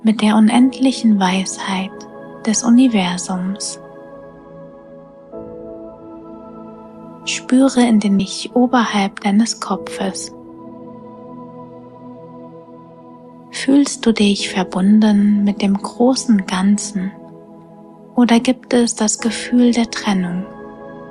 mit der unendlichen Weisheit des Universums. Spüre in den Bereich oberhalb deines Kopfes Fühlst du dich verbunden mit dem großen Ganzen oder gibt es das Gefühl der Trennung?